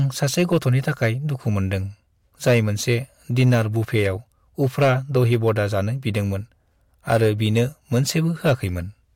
सासे गथ'नि थाखाय दुखु मोन्दों, जाय मोनसे डिनार बुफेआव उफ्रा दही बडा जानो बिदोंमोन आरो बिनो मोनसेबो होआखैमोन।